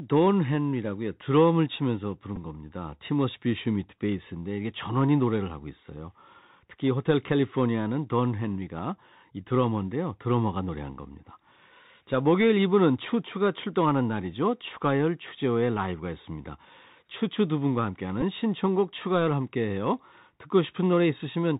돈 헨리라고요. 드럼을 치면서 부른 겁니다. 티머스 비슈미트 베이스인데 이게 전원이 노래를 하고 있어요. 특히 호텔 캘리포니아는 돈 헨리가 이 드러머인데요. 드러머가 노래한 겁니다. 자, 목요일 2부는 추추가 출동하는 날이죠. 추가열 추제호의 라이브가 있습니다. 추추 두 분과 함께하는 신청곡 추가열 함께해요. 듣고 싶은 노래 있으시면